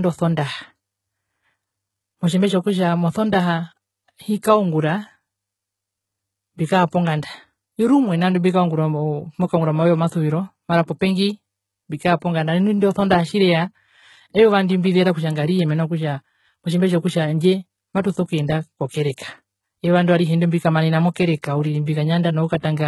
ndi osondaha motjimbe tjokutja ami osondaha hikaungura mbikaa ponganda irumwe nao ndimokaungura omauva womasuviro mara popengi mbikaa ponganda nu indo sondaha tjireya euva ndimbizera kutja ngariye motjimbe tjokutja euva ndimatuso kuyenda kokereka eyuva ndo arihe ndo mbikamanena mokereka uriri mbikanyanda nokukatanga